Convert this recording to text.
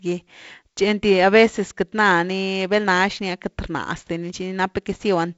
tchi einty a veces queity nani val nax ni’a queity rnazdinni tchi ni napni cka giziu